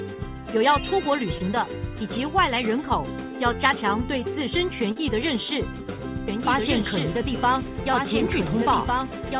有要出国旅行的以及外来人口，要加强对自身权益的认识，发现可疑的地方要检举通报。移民